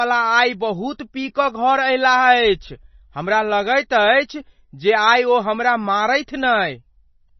आइ बहुत पी कऽ घर अयलाह अछि। हमरा लगैत अछि जे आइ ओ हमरा मारथि नहि।